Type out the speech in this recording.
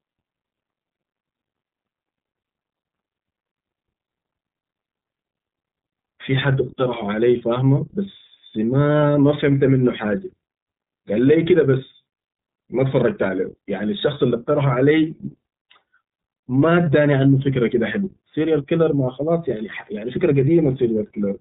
في حد اقترحه علي فاهمه بس ما ما فهمت منه حاجة قال لي كده بس ما اتفرجت عليه يعني الشخص اللي اقترحه علي ما اداني عنه فكره كده حلو سيريال كيلر ما خلاص يعني يعني فكره قديمه سيريال كيلر